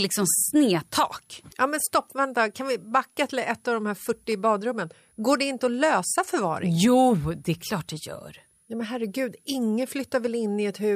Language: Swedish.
liksom snedtak. Ja, men stopp, vänta. Kan vi backa till ett av de här 40 badrummen? Går det inte att lösa förvaring? Jo, det är klart det gör. Ja, men herregud, ingen flyttar väl in i ett